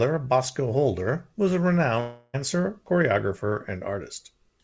Boscoe Holder was a renowned dancer, choreographer, and artist.